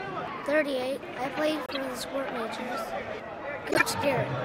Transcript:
38. I played for the Sport Majors. Coach Garrett.